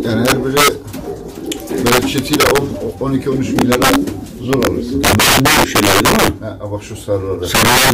yani her biri böyle çetiyle 12-13 milyara zor alırsın. Ha böyle bu şeyler değil mi? Ha, bak şu sarılar. Sarılar